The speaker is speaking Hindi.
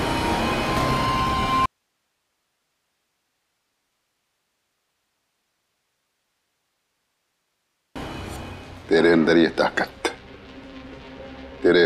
तेरे अंदर ये ताकत तेरे